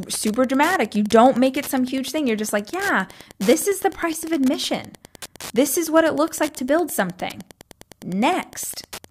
super dramatic. You don't make it some huge thing. You're just like, yeah, this is the price of admission. This is what it looks like to build something. Next.